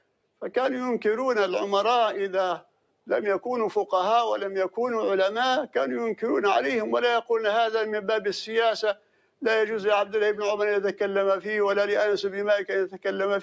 فكانوا ينكرون العمراء إذا لم يكونوا فقهاء ولم يكونوا علماء كانوا ينكرون عليهم ولا يقولون هذا من باب السياسة لا يجوز لعبد الله بن عمر أن يتكلم فيه ولا لأنس بن مالك أن يتكلم